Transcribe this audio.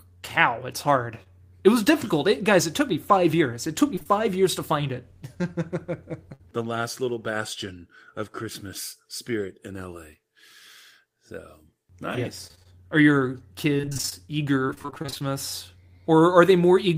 cow, it's hard. It was difficult. It, guys, it took me five years. It took me five years to find it. the last little bastion of Christmas spirit in LA. So nice. Yes. Are your kids eager for Christmas, or are they more eager